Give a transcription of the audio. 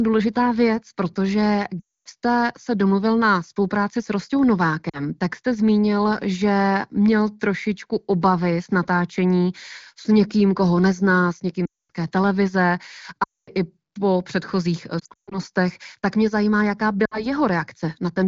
důležitá věc, protože když jste se domluvil na spolupráci s Rostou Novákem, tak jste zmínil, že měl trošičku obavy s natáčení s někým, koho nezná, s někým české televize, i po předchozích eh, zkušenostech, tak mě zajímá, jaká byla jeho reakce na ten